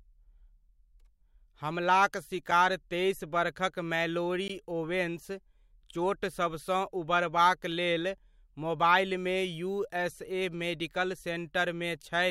हमलाक सिकार तेइस बरखक मैलोरी ओवेन्स चोटसभसँ उबरबाक लेल मोबाइलमे यूएसए मेडिकल सेन्टरमे